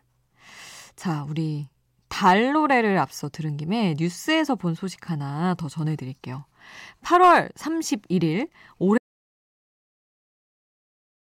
자, 우리 달 노래를 앞서 들은 김에 뉴스에서 본 소식 하나 더 전해드릴게요. 8월 31일 올해